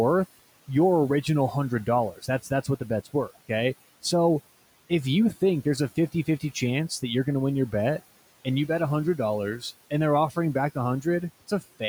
worth your original $100. That's that's what the bet's worth, okay? So if you think there's a 50-50 chance that you're going to win your bet and you bet $100 and they're offering back 100, that's a